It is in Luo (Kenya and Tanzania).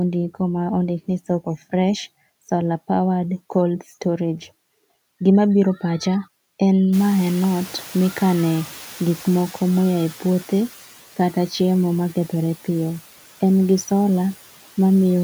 ondiko ma ondik ni Soko fresh solar powered cold storage. Gimabiro pacha, en ma en ot mikane gik moko moya e puothe, kata chiemo makethore piyo. En gi sola, mamiyo